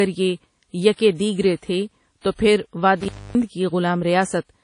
یہ یکے دیگر تھے تو پھر وادی کی غلام ریاست